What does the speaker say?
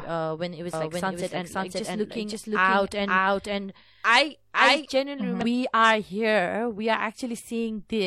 oh. uh, when it was like sunset and like just looking out and i i genuinely mm-hmm. we are here we are actually seeing